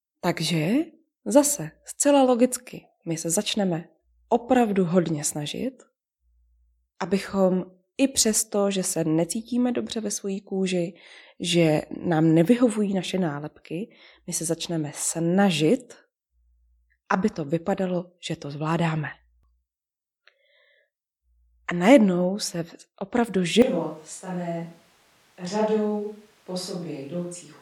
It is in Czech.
Takže zase, zcela logicky, my se začneme opravdu hodně snažit, abychom i přesto, že se necítíme dobře ve své kůži, že nám nevyhovují naše nálepky, my se začneme snažit, aby to vypadalo, že to zvládáme. A najednou se opravdu život stane řadou po sobě jdoucích